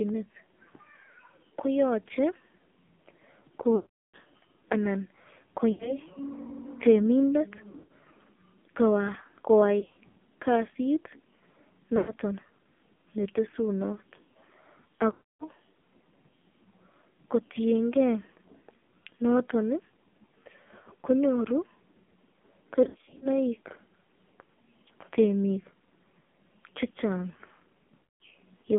ko